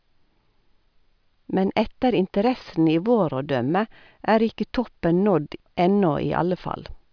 Men etter interessen i vår å dømme er ikke toppen nådd ennå i alle fall.